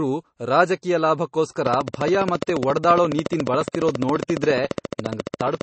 ರಾಜಕೀಯ ಲಾಭಕ್ಕೋಸ್ಕರ ಭಯ ಮತ್ತೆ ಒಡೆದಾಳೋ ನೀತಿನ್ ಬಳಸ್ತಿರೋದ್ ನೋಡ್ತಿದ್ರೆ ನಂಗ್